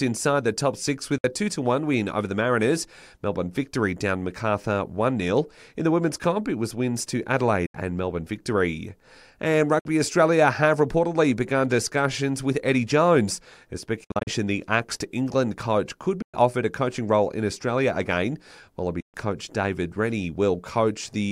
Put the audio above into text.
inside the top six with a 2 to 1 win over the Mariners. Melbourne victory down MacArthur 1 0. In the women's comp, it was wins to Adelaide and Melbourne victory. And Rugby Australia have reportedly begun discussions with Eddie Jones. There's speculation the axed England coach could offered a coaching role in Australia again. Wallabies coach David Rennie will coach the